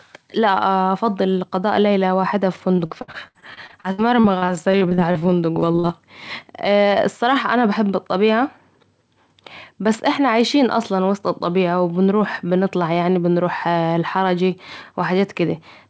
لأ افضل قضاء ليلة واحده في فندق فاخر (oh my god) هتمرمغ على السرير بتاع الفندق والله ،الصراحه انا بحب الطبيعية بس إحنا عايشين و سط الطبيعه و بنطلع يعني نروح الحرجه وحجات كده،